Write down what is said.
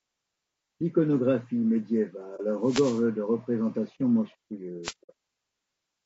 L'iconographie médiévale regorge de représentations monstrueuses.